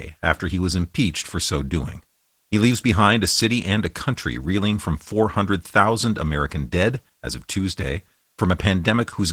after he was impeached for so doing. He leaves behind a city and a country reeling from 400,000 American dead as of Tuesday, from a pandemic whose